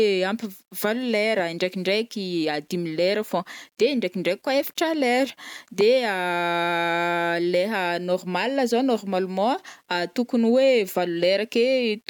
ampy valo lera, indraikindraiky dimy lera fogn, de indraikindraiky koa efatra lera, de leha normal zao o normalement ah tokony hoe valo lera aké